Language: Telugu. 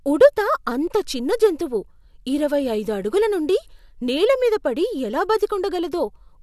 ఉడుత అంత చిన్న జంతువు ఇరవై ఐదు అడుగుల నుండి నేల మీద పడి ఎలా బతికుండగలదో